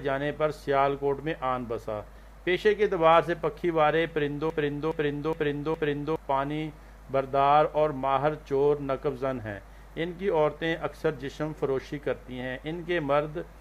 जाने पर सियालकोट में आन बसा पेशे के दबार से पक्षी वारे परिंदों पानी बरदार और माहर चोर नकबजन हैं इनकी औरतें अक्सर जिसम फरोशी करती हैं इनके मर्द